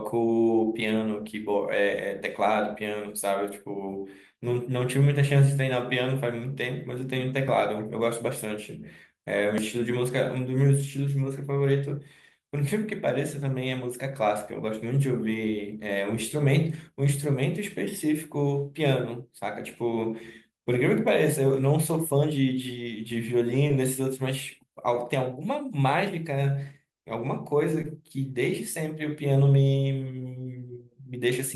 toco piano, keyboard, é, é, teclado, piano, sabe? Eu, Tipo, não, não tive muita chance de treinar piano faz muito tempo, mas eu tenho teclado, eu gosto bastante. É um estilo de música, um dos meus estilos de música favorito Por incrível que pareça, também é música clássica. Eu gosto muito de ouvir é, um instrumento, um instrumento específico, piano, saca? Tipo, por incrível que pareça, eu não sou fã de, de, de violino, desses outros, mas al- tem alguma mágica, alguma coisa que desde sempre o piano me, me deixa assim